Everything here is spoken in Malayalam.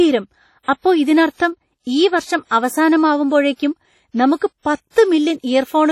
അപ്പൊ ഇതിനർത്ഥം ഈ വർഷം അവസാനമാവുമ്പോഴേക്കും നമുക്ക് പത്ത് മില്യൺ ഇയർഫോണുകൾ